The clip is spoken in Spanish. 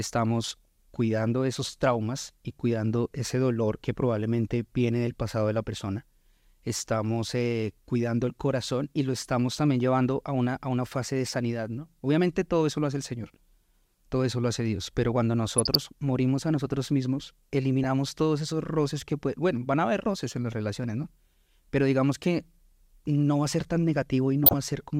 estamos cuidando esos traumas y cuidando ese dolor que probablemente viene del pasado de la persona. Estamos eh, cuidando el corazón y lo estamos también llevando a una, a una fase de sanidad, ¿no? Obviamente todo eso lo hace el Señor, todo eso lo hace Dios, pero cuando nosotros morimos a nosotros mismos, eliminamos todos esos roces que pueden, bueno, van a haber roces en las relaciones, ¿no? Pero digamos que no va a ser tan negativo y no va a ser como